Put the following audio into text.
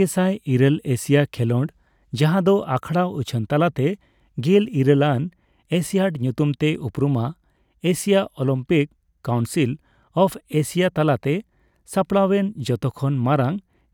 ᱵᱟᱨᱜᱮᱥᱟᱭ ᱤᱨᱟᱹᱞ ᱮᱥᱤᱭᱟ ᱠᱷᱮᱞᱳᱰ, ᱡᱟᱦᱟᱸ ᱫᱚ ᱟᱠᱷᱲᱟ ᱩᱪᱷᱟᱹᱱ ᱛᱟᱞᱟᱛᱮ ᱜᱮᱞ ᱤᱨᱟᱹᱞᱟᱱ ᱮᱥᱤᱭᱟᱰ ᱧᱩᱛᱩᱢ ᱛᱮ ᱩᱯᱨᱩᱢᱟᱸ, Asia Olympic Council of Asia ᱛᱟᱞᱟᱛᱮ ᱥᱟᱯᱲᱟᱣᱮᱱ ᱡᱷᱚᱛᱚᱠᱷᱚᱱ ᱢᱟᱨᱟᱝ